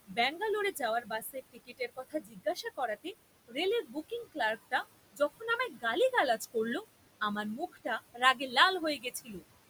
ব্যাঙ্গালোরে যাওয়ার বাসের টিকিটের কথা জিজ্ঞাসা করাতে রেলের বুকিং ক্লার্কটা যখন আমায় গালিগালাজ করল আমার মুখটা রাগে লাল হয়ে গেছিল।